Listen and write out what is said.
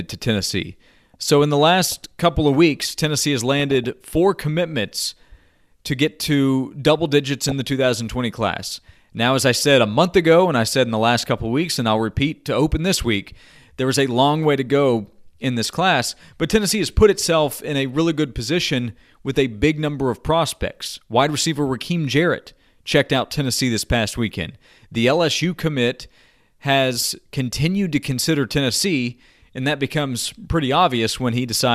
to Tennessee. So in the last couple of weeks, Tennessee has landed four commitments to get to double digits in the 2020 class. Now, as I said a month ago, and I said in the last couple weeks, and I'll repeat to open this week, there was a long way to go in this class, but Tennessee has put itself in a really good position with a big number of prospects. Wide receiver Rakim Jarrett checked out Tennessee this past weekend. The LSU commit has continued to consider Tennessee, and that becomes pretty obvious when he decides